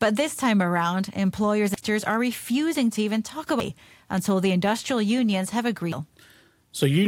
But this time around, employers sectors are refusing to even talk about pay until the industrial unions have agreed deal. So,